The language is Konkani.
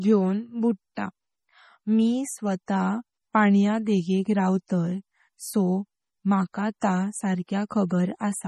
घ्येवन बुडता। मी स्वत पाण्या देखेक रावताय सो मका ता सारक्या खबर असा।